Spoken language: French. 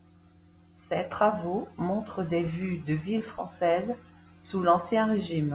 Ses travaux montrent des vues de villes françaises sous l'Ancien Régime.